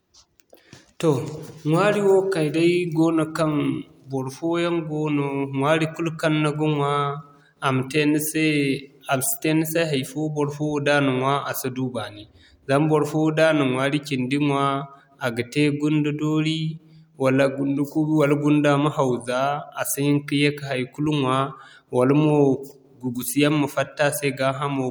Toh ɲwaari wo kay day goono kaŋ, barfoyaŋ goono ɲwaari kul kaŋ ni ga ɲwa, a ma te ni se, a ma si te ni se hay'fo barfo wo da a na ɲwa a si du baani. Zama barfo wo da na ɲwaari cindi ɲwa a ga te gunde doori, wala gunde kuubi, wala gunda ma haw za, a si hin ka ye ka haikulu ɲwa, wala mo gugusi yaŋ ma fatta a se gaa hamo